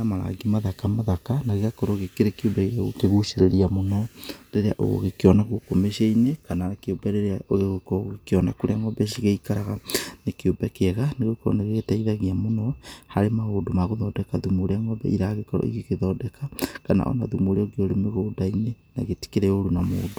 marangi mathaka mathaka, na gĩgakorwo gĩkĩrĩ kĩũmbe gĩ gũkĩgũcirĩria mũno, rĩrĩa ũgũgĩkĩona gũkũ mĩciĩ-inĩ, kana rĩrĩa ũgũgĩkorwo ũgĩkĩona kũrĩa ngombe ci gĩikaraga. Nĩ kĩũmbe kĩega nĩ gũkorwo nĩ gĩgĩteithagia mũno, harĩ maũndũ ma gũthondeka thumu ũrĩa ngombe iragĩkorwo igĩgĩthondeka, kana ona thumu ũrĩa ũngi ũrĩ mĩgũnda-inĩ, na gĩtĩkĩrĩ ũru na mũndũ.